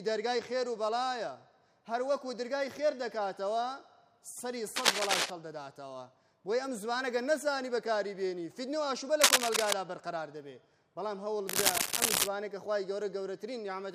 دەرگای خێر و بەڵایە هەر وەکو دەرگای خێر دەکاتەوە سەری سەد بەڵا شەڵ دەداتەوە بۆی ئەم زمانەگە نەزانی بەکاری بێنی فیدن و ئاشوبە لە کۆمەلگالا بەرقرار دەبێت بەڵام هەوڵ بدە ئەم زمانەکە خی گەورە گەورەترین نیامەتە